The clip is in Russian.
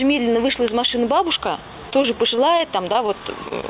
медленно вышла из машины бабушка, тоже пожилая там, да, вот